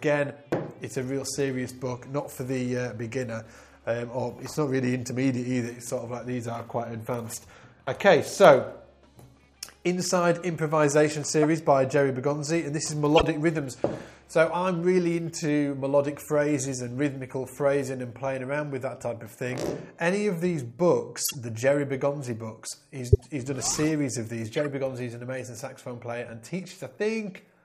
Again, it's a real serious book, not for the uh, beginner, um, or it's not really intermediate either. It's sort of like these are quite advanced. Okay, so Inside Improvisation series by Jerry Bergonzi, and this is melodic rhythms. So I'm really into melodic phrases and rhythmical phrasing and playing around with that type of thing. Any of these books, the Jerry Bergonzi books, he's, he's done a series of these. Jerry Bergonzi is an amazing saxophone player and teaches, I think,